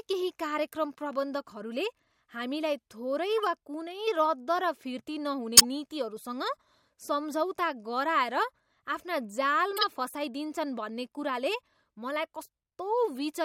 केही कार्यक्रम प्रबन्धकहरूले हामीलाई थोरै वा कुनै रद्द र फिर्ती नहुने नीतिहरूसँग सम्झौता गराएर आफ्ना जालमा फसाइदिन्छन् भन्ने कुराले मलाई कस्तो विचलित